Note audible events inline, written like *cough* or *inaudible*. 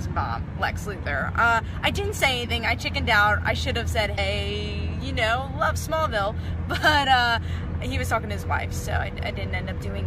Rosenbaum, Lex Luthor. Uh, I didn't say anything. I chickened out. I should have said, hey, you know, love Smallville, *laughs* but uh, he was talking to his wife, so I, I didn't end up doing